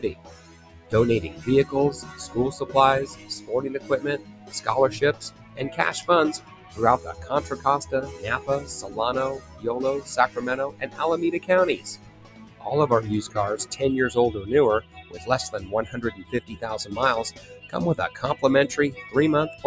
donating vehicles, school supplies, sporting equipment, scholarships, and cash funds throughout the Contra Costa, Napa, Solano, Yolo, Sacramento, and Alameda counties all of our used cars 10 years old or newer with less than 150,000 miles come with a complimentary 3 month